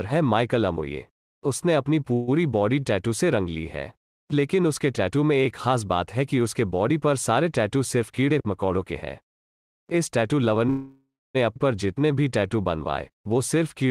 है माइकल अमोये उसने अपनी पूरी बॉडी टैटू से रंग ली है लेकिन उसके टैटू में एक खास बात है कि उसके बॉडी पर सारे टैटू सिर्फ कीड़े मकौड़ों के हैं इस टैटू लवर ने अपनी पर जितने भी टैटू बनवाए वो सिर्फ